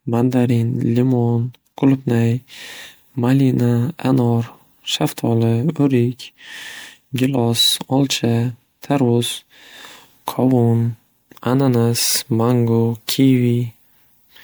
mandarin, limon, qulupnay, malina, anor, shaftoli, o'rik, gilos, olcha, tarvuz, qovun, ananas, mango, kivi